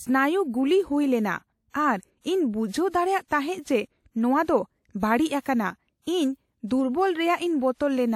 ᱥᱱᱟᱭᱩ ᱜᱩᱞᱤ ᱦᱩᱭ ᱞᱮᱱᱟ ᱟᱨ ᱤᱧ ᱵᱩᱡᱷᱟᱹᱣ ᱫᱟᱲᱮᱭᱟᱜ ᱛᱟᱦᱮᱸ ᱡᱮ ᱱᱚᱶᱟ ᱫᱚ ᱵᱟᱹᱲᱤᱡ ᱟᱠᱟᱱᱟ ᱾ᱤᱧ ᱫᱩᱨᱵᱚᱞᱚᱜ ᱨᱮᱭᱟᱜ ᱤᱧ ᱵᱚᱛᱚᱨ ᱞᱮᱱᱟ